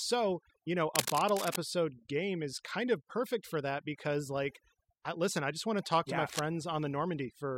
So you know, a bottle episode game is kind of perfect for that because like, I, listen, I just want to talk to yeah. my friends on the Normandy for